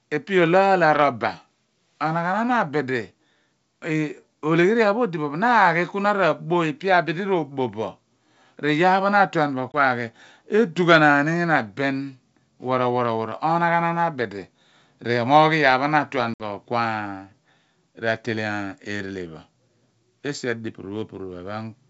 epe elo aal aruba onaghenan abide oleyheri yaer pho odi foe, na aghi ku ra bo ipe bul ro bo bo r iyaar pho no atuon bo ku aghi edughanan ina bin woro woro onaghana abid r omoogh iyaar pho na atuen bo ku aghi ra tece erele pho. er. adipuru pho opuru bor iphen